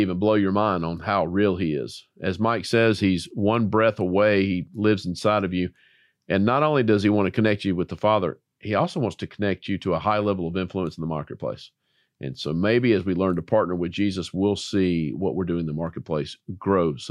even blow your mind on how real he is. As Mike says, he's one breath away, he lives inside of you. And not only does he want to connect you with the Father, he also wants to connect you to a high level of influence in the marketplace. And so maybe as we learn to partner with Jesus, we'll see what we're doing in the marketplace grow